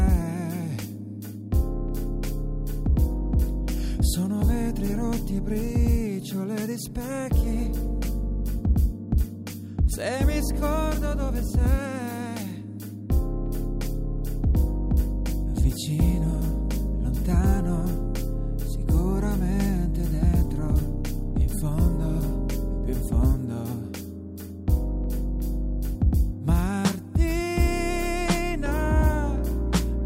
chiuderei Sono vetri rotti briciole di specchi Se mi scordo dove sei Vicino